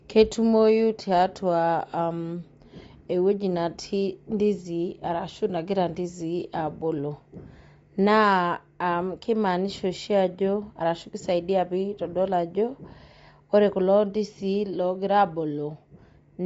ketumoyu tiatua eweji netii ndizii arashu nagira ndizii abulu. Naa kisaidia oshi ajo ashu kimaanisha ajo ore kulo ndizii loogira abulu